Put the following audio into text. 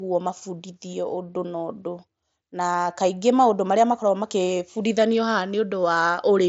nĩguo mabundithio ũndũ na ũndũ. Na kingĩ maũndũ marĩa makoragwo magĩbundithanio haha nĩ, ũndũ wa